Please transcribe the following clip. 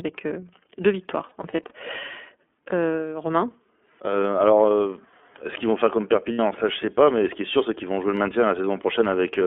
avec deux victoires en fait Romain alors ce qu'ils vont faire comme Perpignan, ça je sais pas, mais ce qui est sûr, c'est qu'ils vont jouer le maintien la saison prochaine avec